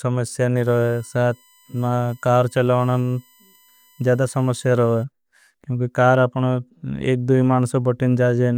समस्या नहीं रहा है चलाना ज़्यादा समस्या। रहा है क्योंकि कार अपना एक दोई मानसा बोटें जाजेने